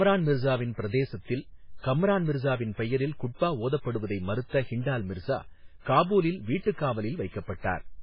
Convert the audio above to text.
கம்ரான் மிர்சாவின் பிரதேசத்தில், கம்ரான் மிர்சாவின் பெயரில் குட்பா ஓதப்படுவதை மறுத்த ஹிண்டால் மிர்சா காபூலில் வீட்டுக் காவலில் வைக்கப்பட்டார்.